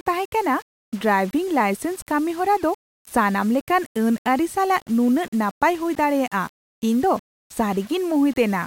ᱛᱟᱦᱮᱸ ᱠᱟᱱᱟ driving licence ᱠᱟᱹᱢᱤᱦᱚᱨᱟ ᱫᱚ ᱥᱟᱱᱟᱢ ᱞᱮᱠᱟᱱ ᱟᱹᱱᱼᱟᱹᱨᱤ ᱥᱟᱞᱟᱜ ᱱᱩᱱᱟᱹᱜ ᱱᱟᱯᱟᱭ ᱦᱩᱭ ᱫᱟᱲᱮᱭᱟᱜᱼᱟ ᱾ ᱤᱧᱫᱚ ᱥᱟᱹᱨᱤᱜᱮᱧ ᱢᱩᱦᱤᱛ ᱮᱱᱟ